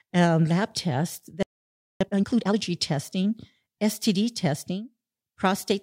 um, lab tests that uh, include allergy testing, STD testing, prostate